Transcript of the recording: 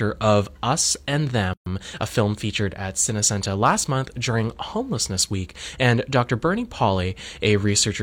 of Us and Them, a film featured at Cinecenta last month during Homelessness Week, and Dr. Bernie Pauly, a researcher